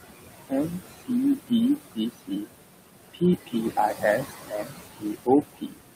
N C D C C P P I S and P O P